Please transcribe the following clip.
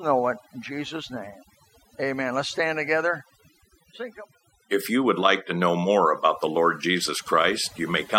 know it in Jesus' name. Amen. Let's stand together. Sing couple. If you would like to know more about the Lord Jesus Christ, you may